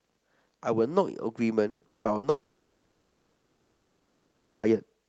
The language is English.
I would nod in agreement I would not quiet